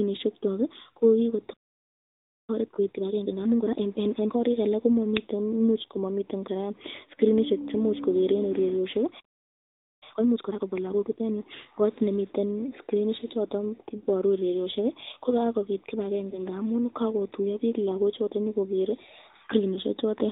ak